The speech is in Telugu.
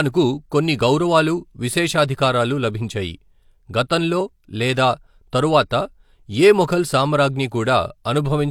కొన్ని గౌరవాలు, విశేషాధికారాలు లభించాయి, గతంలో లేదా తరువాత ఏ మొఘల్ సామ్రాజ్ఞి కూడా